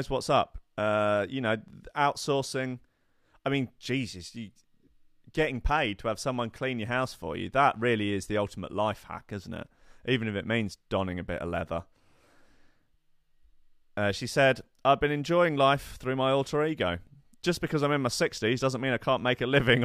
what's up. Uh, you know, outsourcing. I mean, Jesus, you, getting paid to have someone clean your house for you, that really is the ultimate life hack, isn't it? Even if it means donning a bit of leather. Uh, she said, I've been enjoying life through my alter ego. Just because I'm in my 60s doesn't mean I can't make a living